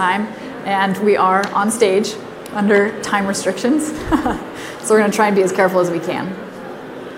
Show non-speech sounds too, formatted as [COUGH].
time and we are on stage under time restrictions. [LAUGHS] so we're going to try and be as careful as we can.